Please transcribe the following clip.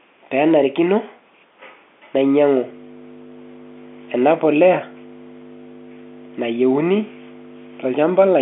penarikino, nainyang'u ena polea, nayieuni tolchamba lai,